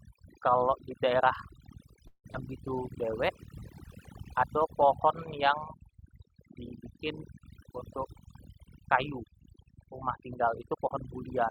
kalo di daerah jambi tu dewek ado pohon yang di bikin untuk kayu rumah tinggal, itu pohon bulian,